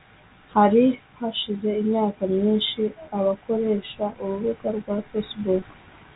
Hari hashize imyaka myinshi abakoresha urubuga rwa Facebook